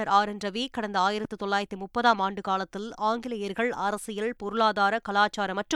R N Ravi கடந்த ஆயிரத்து தொள்ளாயிரத்தி முப்பதாம் ஆண்டு காலத்தில் ஆங்கிலேயர்கள் அரசியல் பொருளாதார கலாச்சார மற்றும்